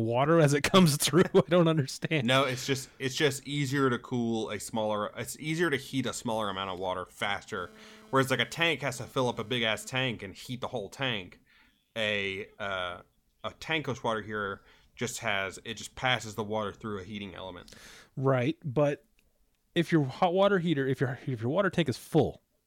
water as it comes through i don't understand no it's just it's just easier to cool a smaller it's easier to heat a smaller amount of water faster whereas like a tank has to fill up a big ass tank and heat the whole tank a uh, a tankless water heater just has it just passes the water through a heating element. Right, but if your hot water heater, if your if your water tank is full,